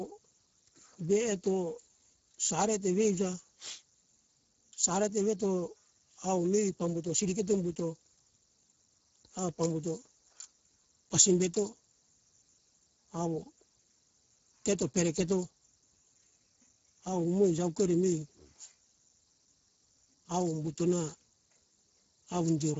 be eto sarete veuja sarete veto awo mei pambuto siriketo umbuto a pambuto pasimbeto awo teto pereketo awo umo ijaukere mei awo umbutona awo indiora